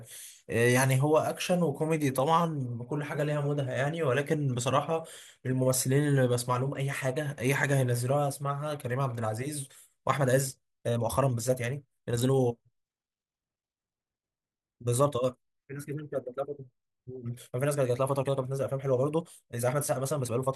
آه، يعني هو اكشن وكوميدي طبعا كل حاجه ليها مودها يعني ولكن بصراحه الممثلين اللي بسمع لهم اي حاجه اي حاجه هينزلوها اسمعها كريم عبد العزيز واحمد عز آه، مؤخرا بالذات يعني ينزلوا بالظبط اه في ناس كتير كانت بتلاقي مم. كان في ناس كانت جات لها فترة كده كانت بتنزل أفلام حلوة برضه زي أحمد السقا مثلا بس بقاله فترة